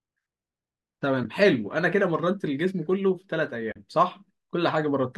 تمام حلو انا كده مرنت الجسم كله في ثلاث ايام صح كل حاجه مرنتها